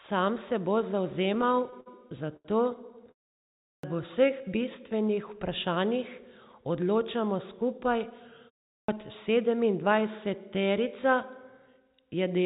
Sam se bo zavzemal za to, v vseh bistvenih vprašanjih odločamo skupaj kot sedemindvajseterica, je